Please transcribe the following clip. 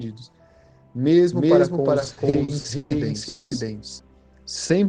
mesmo para com os reincidentes. Sempre